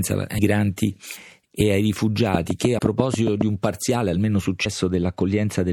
ai migranti e ai rifugiati che a proposito di un parziale almeno successo dell'accoglienza delle